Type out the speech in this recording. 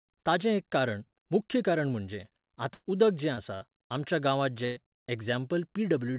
ताचें एक कारण, मुख्य कारण म्हणजे, आतां उदक जें आसा, आमच्या गांवांत जें, एक्झाम्पल पिडब्ल्युडीचें